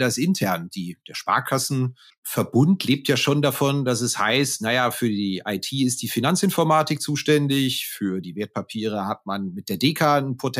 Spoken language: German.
das intern? Die, der Sparkassenverbund lebt ja schon davon, dass es heißt, naja, für die IT ist die Finanzinformatik zuständig, für die Wertpapiere hat man mit der Deka ein